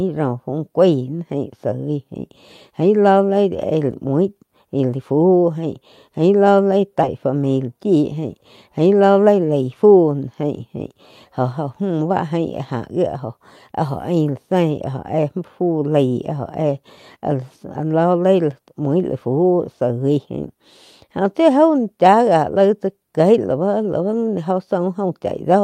ró fu cuag ni jain soí jaín íh lo íh éh láh fuh gáin aín ló ih gíe taih leí familia chí aín lóh li laí fu ain-ain jo-jo múh bá jaín áh gá gi áh joh. Ah joh ain la sein óh éh fu laig éh áh lóh muí la fúh soí jain jo tsi jau ni chá ká laig tsá kieg la ba ni jo aum chá ih dó